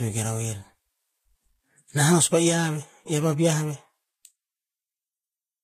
sue kera oer, nah nos pa iyav e, iyav a viah veh.